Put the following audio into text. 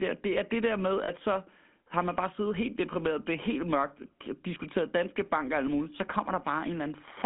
der. Det er det der med, at så har man bare siddet helt deprimeret, det er helt mørkt, diskuteret danske banker og alt muligt, så kommer der bare en eller anden